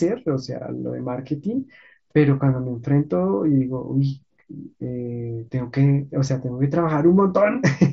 hacer, o sea, lo de marketing, pero cuando me enfrento y digo, uy, eh, tengo que, o sea, tengo que trabajar un montón.